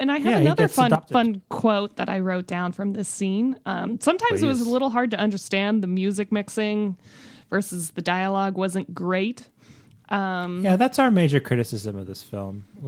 and I have yeah, another fun adopted. fun quote that I wrote down from this scene. Um, sometimes Please. it was a little hard to understand the music mixing versus the dialogue wasn't great. Um, yeah, that's our major criticism of this film. A